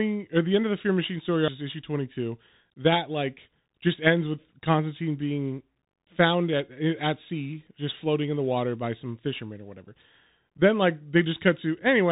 twenty or the end of the Fear Machine story is issue twenty two, that like just ends with Constantine being found at at sea, just floating in the water by some fishermen or whatever. Then like they just cut to anyway.